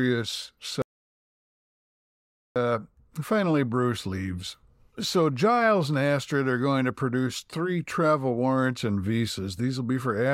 imperious self. uh, finally, Bruce leaves. So Giles and Astrid are going to produce three travel warrants and visas. These will be for